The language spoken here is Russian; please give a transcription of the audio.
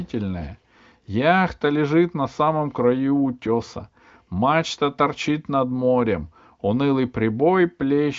отвратительное. Яхта лежит на самом краю утеса, мачта торчит над морем — Унылый прибой плещет